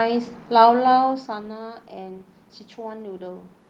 Rice Llao Llao Sanum and Szechuan Noodle